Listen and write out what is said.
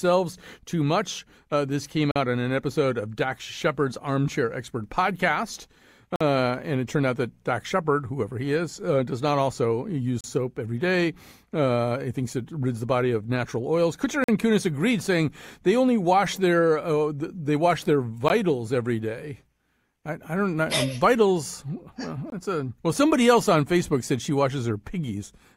themselves too much. Uh, this came out in an episode of Dax Shepard's Armchair Expert podcast. Uh, and it turned out that Dax Shepard, whoever he is, uh, does not also use soap every day. Uh, he thinks it rids the body of natural oils. Kutcher and Kunis agreed, saying they only wash their uh, they wash their vitals every day. I, I don't know. Um, Vitals. That's a well. Somebody else on Facebook said she washes her piggies